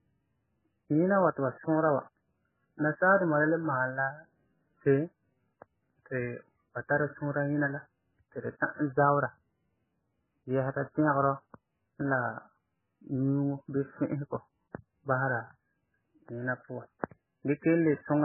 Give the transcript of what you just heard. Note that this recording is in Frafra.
Nyina wa ba suura, nasaa duma la le maalɛ la tiim ti ba tara suura nyina la ti di ta'am zabera, yɛsera dɛgerɔ n la nyuuŋo bii fi'isegɔ basera tu nyina puan gee kelum le suŋera